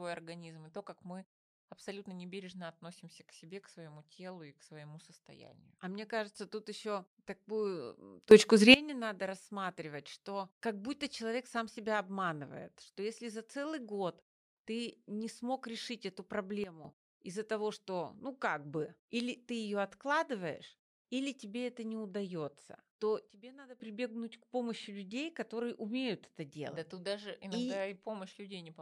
свой организм, и то, как мы абсолютно небережно относимся к себе, к своему телу и к своему состоянию. А мне кажется, тут еще такую точку зрения надо рассматривать, что как будто человек сам себя обманывает, что если за целый год ты не смог решить эту проблему, из-за того, что, ну как бы, или ты ее откладываешь, или тебе это не удается, то тебе надо прибегнуть к помощи людей, которые умеют это делать. Да тут даже иногда и, и помощь людей не